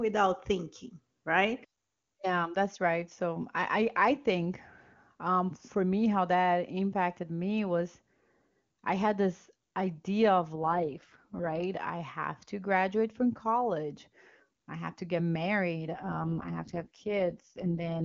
without thinking right yeah that's right so i i, I think um, for me how that impacted me was i had this idea of life right i have to graduate from college i have to get married um, i have to have kids and then